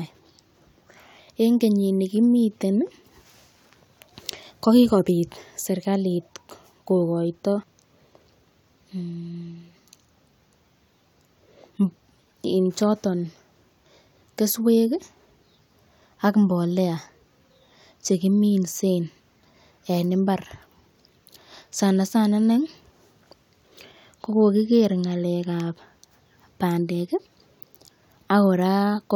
En kenyini kimeten ko kigobit serkalit kogoito choton keswek ak mbolea choton kiminsen en mbar sanasana iney ko kogiker ng'alek ab bandek ak kora